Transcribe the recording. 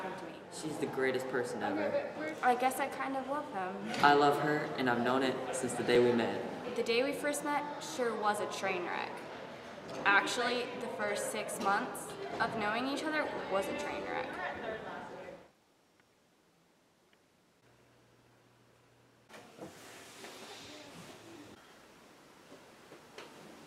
to me. She's the greatest person ever. I guess I kind of love him. I love her, and I've known it since the day we met. The day we first met sure was a train wreck. Actually, the first six months of knowing each other was a train wreck.